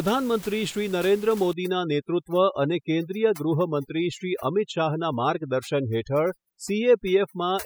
પ્રધાનમંત્રી શ્રી નરેન્દ્ર મોદીના નેતૃત્વ અને કેન્દ્રીય ગૃહ મંત્રી શ્રી અમિત શાહના માર્ગદર્શન હેઠળ સીએપીએફમાં